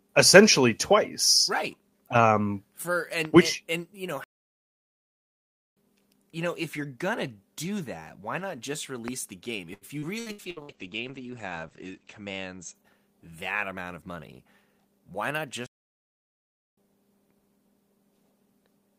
essentially twice right um for and which and, and you know how you know if you're gonna do that why not just release the game if you really feel like the game that you have it commands that amount of money why not just